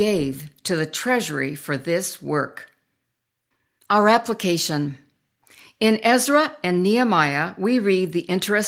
gave to the treasury for this work. Our application. In Ezra and Nehemiah, we read the interesting